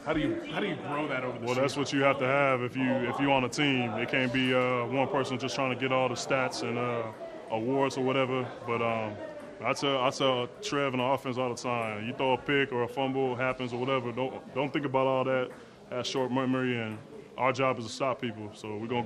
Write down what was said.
How do you how do you grow that over the? Well, season? that's what you have to have if you if you on a team. It can't be uh, one person just trying to get all the stats and uh, awards or whatever. But um, I tell I tell Trev in the offense all the time. You throw a pick or a fumble happens or whatever. Don't don't think about all that. Have short memory and our job is to stop people. So we're gonna